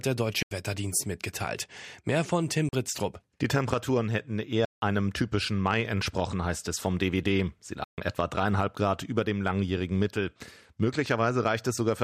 der deutsche Wetterdienst mitgeteilt. Mehr von Tim Britztrup. Die Temperaturen hätten eher einem typischen Mai entsprochen, heißt es vom DWD. Sie lagen etwa dreieinhalb Grad über dem langjährigen Mittel. Möglicherweise reicht es sogar für